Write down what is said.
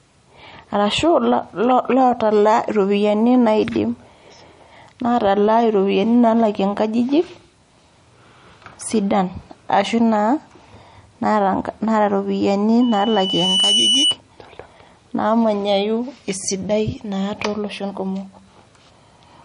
arashu lotalaa ropiani naidiim, natalaa ropiani naalakie nkaajijik sidaan ashuu naa ropiani naa ropiani naalakie nkaajijik naimanyayu esidai naa to losho kumook.